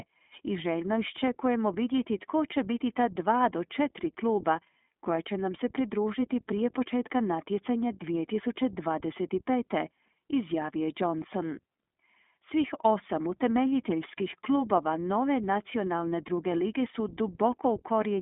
I željno iščekujemo vidjeti tko će biti ta dva do četiri kluba koja će nam se pridružiti prije početka natjecanja 2025. izjavio je Johnson. Svih osam utemeljiteljskih klubova nove nacionalne druge lige su duboko ukorijenjeni